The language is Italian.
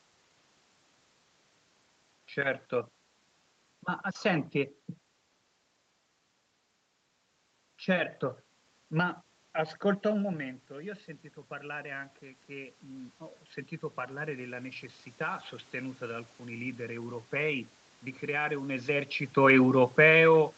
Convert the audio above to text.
certo. Ma ah, senti, Certo, ma ascolta un momento, io ho sentito parlare anche che, mh, ho sentito parlare della necessità, sostenuta da alcuni leader europei, di creare un esercito europeo,